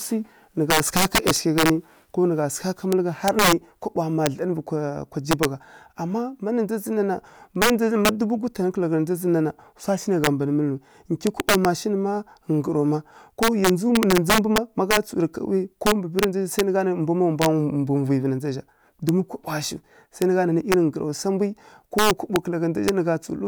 swi nǝ gha sǝgha ká ˈyashigha nǝ ko nǝ gha sǝgha ká malǝnga harǝ nǝ kaɓowa mma dlanǝvǝ kǝla gha kwa jiba gha amma ma na ndza zǝn na na ma dubu gutan kǝla gha na ndza zǝn na na swa shi nai za mban mǝlǝw nkyi kaɓo mashin mma ngǝro ma na ndza mbu ma ma gha tsǝw rǝ kauyi ko mbǝ bǝrini swai nǝ gha nǝ nanǝ mbu wa mbwa vuvǝyi vǝ na ndza zǝ zha domin kaɓowa shiw sai nǝ gha nanǝ iri nggǝrowa sa mbwi ko wa kaɓo kǝla gha na ndza zǝ zha nǝ gha tsǝw lǝrǝ